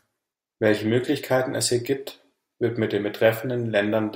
Welche Möglichkeiten es hier gibt, wird mit den betreffenden Ländern